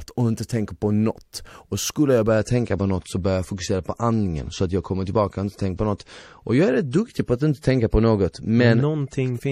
och inte tänker på något. Och skulle jag börja tänka på något så börjar jag fokusera på andningen så att jag kommer tillbaka och inte tänker på något. Och jag är rätt duktig på att inte tänka på något men Någonting